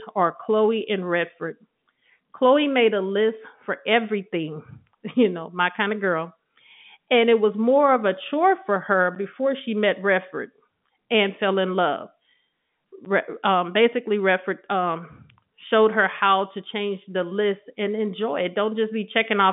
are Chloe and Redford. Chloe made a list for everything, you know, my kind of girl. And it was more of a chore for her before she met Redford and fell in love re- um, basically referred um, showed her how to change the list and enjoy it. Don't just be checking off